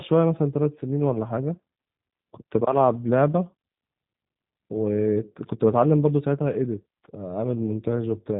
شوية مثلا ثلاث سنين ولا حاجة كنت بلعب لعبة وكنت بتعلم برضو ساعتها إيديت أعمل مونتاج وبتاع